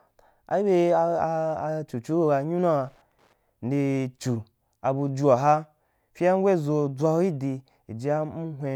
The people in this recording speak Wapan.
a ibe a chu chu a nyunua mdi chu aju a ha fyea m weʒo dʒwau idi ijoa m hwen